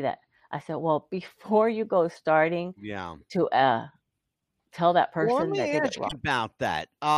that. I said, Well, before you go starting yeah. to uh, tell that person well, let me that ask you about that.